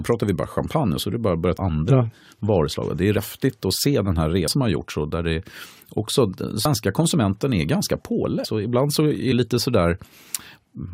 pratar vi bara champagne, så det är bara att börja andra mm. varuslag. Det är häftigt att se den här resan som har gjorts. Och där också, den svenska konsumenten är ganska påläst. Alltså ibland så är lite sådär, vad